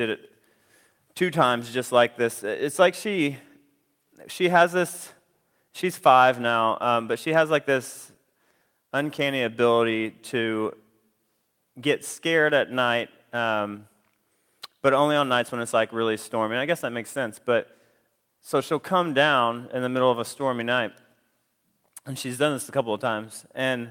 did it two times just like this. It's like she she has this she's five now, um, but she has like this uncanny ability to get scared at night, um, but only on nights when it's like really stormy. And I guess that makes sense. But so she'll come down in the middle of a stormy night, and she's done this a couple of times. And